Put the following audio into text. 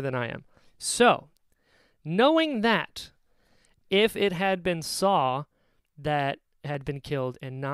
than I am. So knowing that if it had been Saw that had been killed and not